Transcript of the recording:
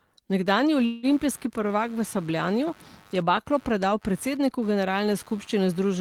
Nekdanji olimpijski prvak v sabljanju je baklo predal predsedniku generalne skupščine Združenih